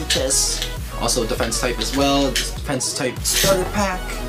Cetus. Also defense type as well. defense type starter pack.